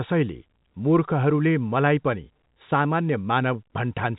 त्यसैले मुर्खहरूले मलाई पनि सामान्य मानव भन्ठान्छन्।